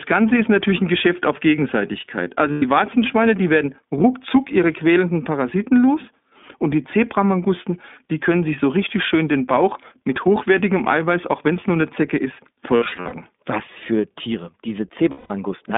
Ganze ist natürlich ein Geschäft auf Gegenseitigkeit. Also die Warzenschweine, die werden ruckzuck ihre quälenden Parasiten los und die Zebramangusten, die können sich so richtig schön den Bauch mit hochwertigem Eiweiß, auch wenn es nur eine Zecke ist, vollschlagen. Was für Tiere, diese Zebramangusten.